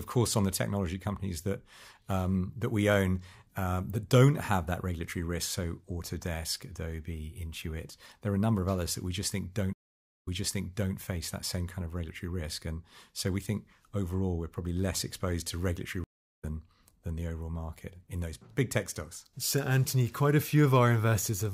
of course, on the technology companies that um, that we own uh, that don't have that regulatory risk, so Autodesk, Adobe, Intuit, there are a number of others that we just think don't face that same kind of regulatory risk, and so we think overall we're probably less exposed to regulatory than than the overall market in those big tech stocks. So, Anthony, quite a few of our investors have